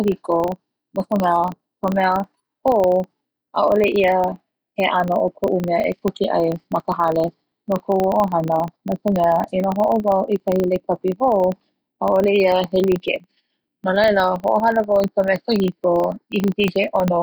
kahiko, no ka mea ka mea hou ʻaʻole ia he ʻano o koʻu mea e kuke ai ma ka hale no koʻu ʻohana no ka mea i na hoʻohana wau i kahi lekapī hou ʻaʻole he like, no laila hoʻohana wau i ka mea kahiko i hiki ke ʻono